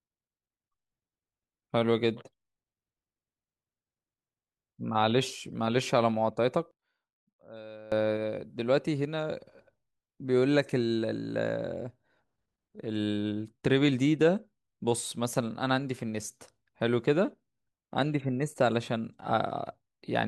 حلو جدا معلش معلش على مقاطعتك آه دلوقتي هنا بيقول لك ال ال التريبل دي ده بص مثلا انا عندي في النست حلو كده عندي في النست علشان أ... يعني